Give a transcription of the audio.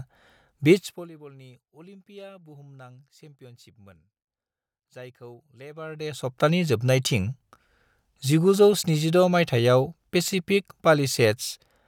beach भलीबलनि Olympia बुहुमनां चेम्पियनशिपमोन, जायखौ लेबार डे सप्तानि जोबनायथिं, 1976 मायथाइयाव पेसिफिक पालिसेड्स,